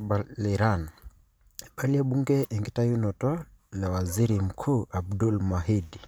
Iran:Eibalie bunge enkitayunoto lo waziri mkuu Abdul Mahdi.